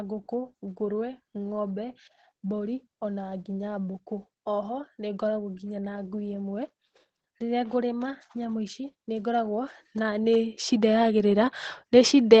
ngũkũ, ngũrũwe, ngombe, mbũri, ona nginya mbũkũ, oho nĩngoragwo nginya na ngui ĩmwe, rĩrĩa ngũrĩma nyamũ ici, nĩngoragwo, na nĩcindehagĩrĩra,